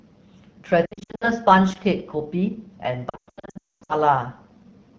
traditional sponge cake kopi and Butter Masala